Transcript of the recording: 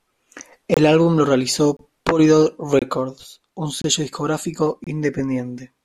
El álbum lo realizó Polydor Records, un sello discográfico independiente.